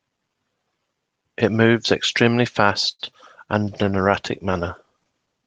It moves extremely fast and in an erratic manner.